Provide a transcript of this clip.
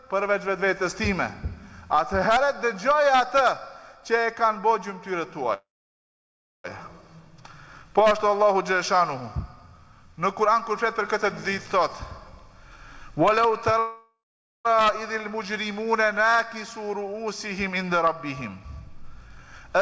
Përveç vetë vetës time Atë heret dhe gjoja atë Që e kanë bë gjumëtyre të tuaj Po ashtë Allahu Gjereshanu, Në kur anë kur fletë për këtë ditë thotë Walau tëra idhil mujrimune në ruusihim usihim indë rabbihim. Edhe